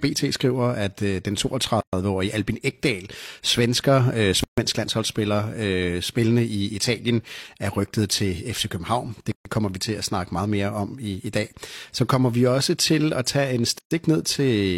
BT skriver, at øh, den 32-årige Albin Ekdal, svensker, øh, svensk landsholdsspiller, øh, spillende i Italien, er rygtet til FC København. Det kommer vi til at snakke meget mere om i, i dag. Så kommer vi også til at tage en stik ned til